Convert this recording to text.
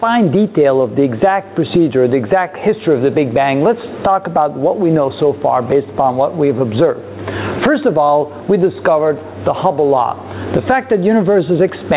fine detail of the exact procedure, the exact history of the Big Bang, let's talk about what we know so far based upon what we've observed. First of all, we discovered the Hubble law. The fact that the universe is